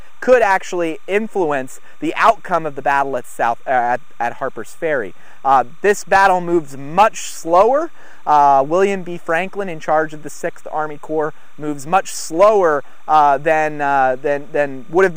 could actually influence the outcome of the battle at, South, uh, at, at, Harper's Ferry. Uh, this battle moves much slower. Uh, William B. Franklin, in charge of the 6th Army Corps, moves much slower uh, than, uh, than, than would have